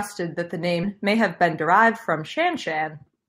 that the name may have been derived from Shanshan.